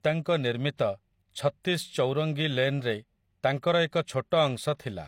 ପିତାଙ୍କ ନିର୍ମିତ 'ଛତ୍ତିଶ୍ ଚୌରଙ୍ଗି ଲେନ୍' ରେ ତାଙ୍କର ଏକ ଛୋଟ ଅଂଶ ଥିଲା ।